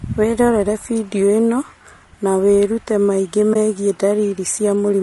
Wĩrorere bindio ĩno na wĩrute maingĩ megiĩ ndariri cia mũrimũ